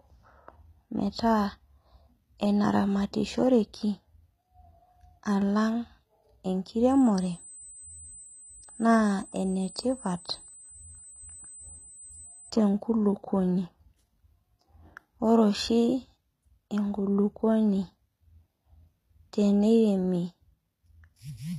metaa enaramatishoreki, alang' enkiremore, naa enetipat te nkulukuoni. Ore oshi enkulukuoni teneiremi